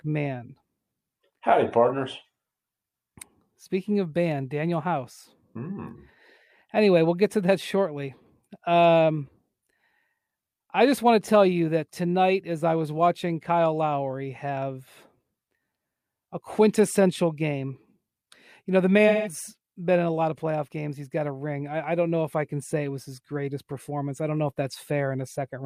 MacMahon. Howdy, partners. Speaking of band, Danuel House. Mm. Anyway, we'll get to that shortly. Um, I just want to tell you that tonight, as I was watching Kyle Lowry have a quintessential game, you know, the man's been in a lot of playoff games. He's got a ring. I, I don't know if I can say it was his greatest performance. I don't know if that's fair in a second